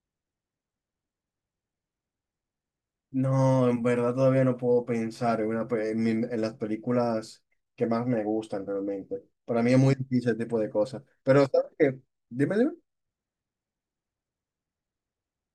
No, en verdad todavía no puedo pensar en, una, pe- en, mi- en las películas que más me gustan realmente. Para mí es muy difícil ese tipo de cosas. Pero, ¿sabes qué? Dime, dime.